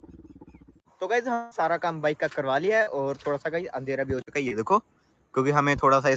तो गाइज़ सारा काम बाइक का करवा लिया है और थोड़ा सा गाइज अंधेरा भी हो चुका है ये देखो क्योंकि हमें थोड़ा सा